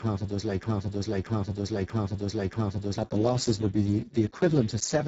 half of those lakes. that the losses would be the, the equivalent to